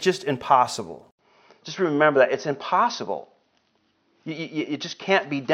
just impossible. Just remember that. It's impossible. You, you, it just can't be